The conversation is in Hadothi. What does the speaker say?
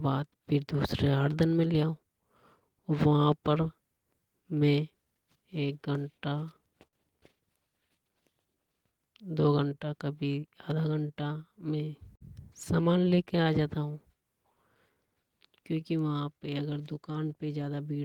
फेर दूसरों आठ दन को ले आऊ। वहां पर में कभी एक घंटा दो घंटा कभी आधा घंटा में सामान लेके आ जाता हूं। क्योंकि वहां अगर दुकान पे ज्यादा भीड़